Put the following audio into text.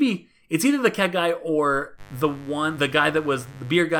be it's either the cat guy or the one the guy that was the beer guy